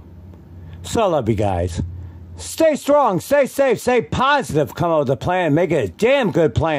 So I love you guys. Stay strong, stay safe, stay positive. Come up with a plan, make it a damn good plan.